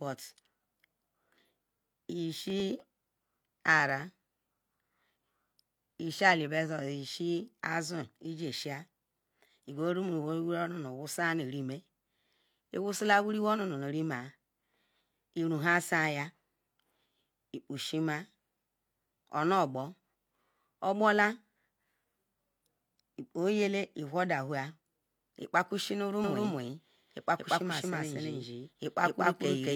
pot iyhshi iral iyshi eligator ishi azun ijel ishi iguru wiri onunu ishian urimen iwusila wiri onunu nurima iruhan san onu bol obola oyela i whor dan ikpatu shinu rumuyin ikpa kushinu ishiye ikpa c rul ke iri